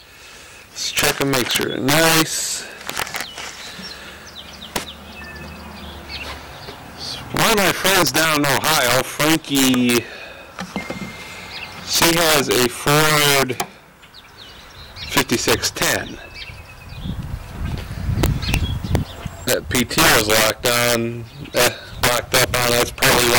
Let's check them, make sure they're nice. One of my friends down in Ohio, Frankie, she has a Ford 5610. that PTO is locked on, eh, locked up on. That's partly why